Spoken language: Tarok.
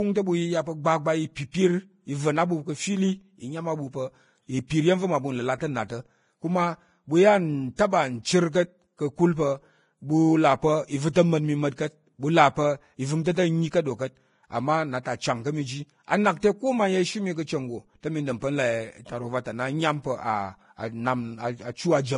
kung te ɓu yiya pa̱ gbagba ipipir i va̱ng á ɓu ka̱ fili, i nyam á ɓu ipir iya̱m mmaɓu ka̱ nlla te nna ta̱ kuma ɓu yang taba nchər ka̱t, ka̱kul pa̱ ɓu là pa̱ i va̱ng ta̱ mma̱t mi ma̱t ɗo ka̱t, va̱ng ta̱ nyi ka̱t ɗo ka̱t, amma nna ta chang ka̱ mi ji a nak te ko mma ya ishi mi ka̱ che nggo te mi ɗom pa̱ nlà itarok va ta nna nyam pa̱ á achu ajam